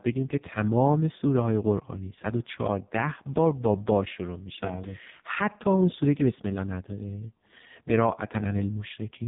بگیم که تمام سوره های قرآنی 114 بار با با شروع میشه بله. حتی اون سوره که بسم الله نداره براعتن عن المشرکین